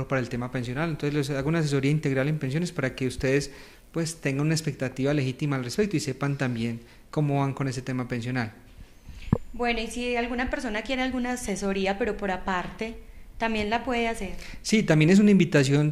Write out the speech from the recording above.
para el tema pensional. Entonces les hago una asesoría integral en pensiones para que ustedes pues tengan una expectativa legítima al respecto y sepan también cómo van con ese tema pensional. Bueno, y si alguna persona quiere alguna asesoría, pero por aparte, también la puede hacer. Sí, también es una invitación,